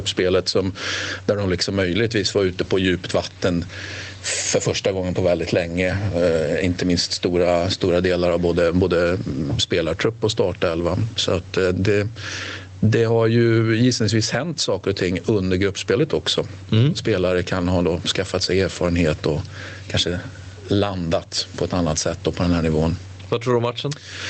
gruppspelet som, där de liksom möjligtvis var ute på djupt vatten för första gången på väldigt länge. Eh, inte minst stora, stora delar av både, både spelartrupp och startelva. Så att eh, det, det har ju gissningsvis hänt saker och ting under gruppspelet också. Mm. Spelare kan ha då skaffat sig erfarenhet och kanske landat på ett annat sätt på den här nivån. Vad tror du om matchen?